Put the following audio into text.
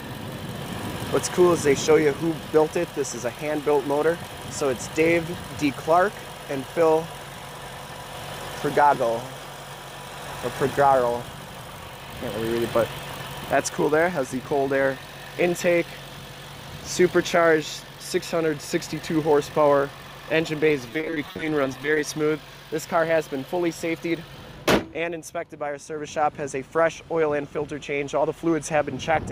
What's cool is they show you who built it. This is a hand-built motor. So it's Dave D. Clark and Phil Pregago, or Pregaro. Can't really read it, but that's cool there. Has the cold air intake, supercharged 662 horsepower engine bay is very clean runs very smooth this car has been fully safetied and inspected by our service shop has a fresh oil and filter change all the fluids have been checked